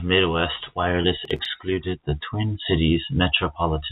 Midwest Wireless excluded the Twin Cities metropolitan